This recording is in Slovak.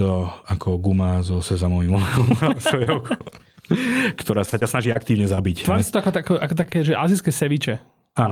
to ako guma so sezamovým olejom a sojovkou, ktorá sa ťa snaží aktívne zabiť. Tvári sa to ako, ako, ako také, že azijské seviče. Áno.